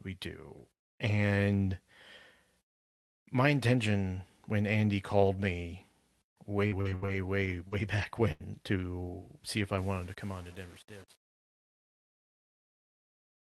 we do. And my intention when Andy called me way, way, way, way, way back when to see if I wanted to come on to Denver Stiffs was